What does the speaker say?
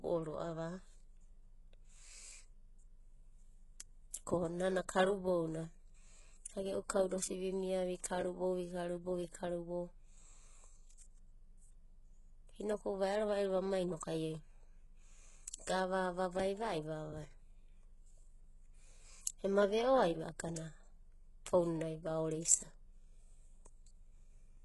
ro'ava ko nana karubou na. Vaga e'u kauda osi vimia vikarubou vikarubou inoku va ero va'iro vamai inokai gava avavaiva a vavai. Ema ve'o ai founai vaoreisa,